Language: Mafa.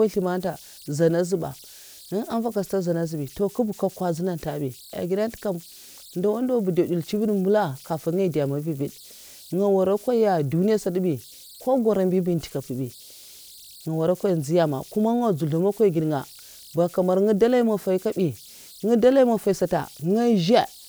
ngozlèma ntè zanazhba nvakwa nstad ntè nzana zhèbi nkwa nkwadzina ntè bi ègidè ntèkam ndowa ndowa ba do ndèln ncivèd na mbulaa nkafinngwo dè vavadh nga nworokwayan nduniya sata bi mkwo mgwarambi ba mdèka nènga bi nga nworonkwaya nzyiya nma ndzuzlungkwoi ngèdnga ba nkamarngo ndèlai mafai kabi ngè dèlai mafasata ngèza